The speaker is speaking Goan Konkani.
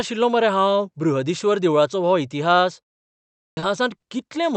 आशिल्लों मरे हांव बृहदीश्वर देवळाचो हो इतिहास, इतिहासांत कितलें